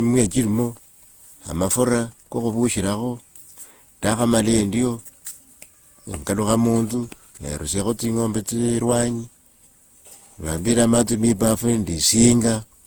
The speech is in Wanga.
miuya nichilimo amafura ko khuvushilakhu ndakhamala endio nengalukha munzu, nerusiakho tsing’ombe tsiilwanyi nivambira amatsi mwibafu tsisinga,